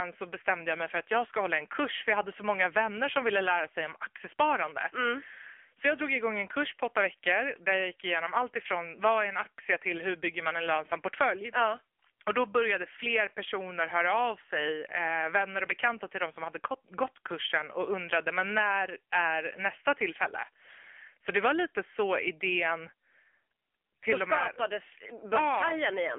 så bestämde jag mig för att jag ska hålla en kurs, för jag hade så många vänner som ville lära sig om aktiesparande. Mm. Så jag drog igång en kurs på åtta veckor, där jag gick igenom allt ifrån vad är en aktie till hur bygger man en lönsam portfölj. Ja. Och då började fler personer höra av sig, eh, vänner och bekanta till de som hade gått kursen och undrade, men när är nästa tillfälle? Så det var lite så idén till så skapades börshajen ja,